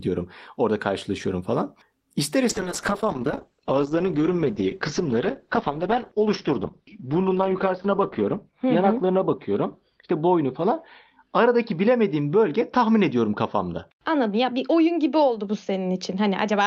gidiyorum. Orada karşılaşıyorum falan. İster istemez kafamda ağızlarının görünmediği kısımları kafamda ben oluşturdum. Burnundan yukarısına bakıyorum. Hı hı. Yanaklarına bakıyorum. İşte boynu falan. Aradaki bilemediğim bölge tahmin ediyorum kafamda. Anladım ya bir oyun gibi oldu bu senin için. Hani acaba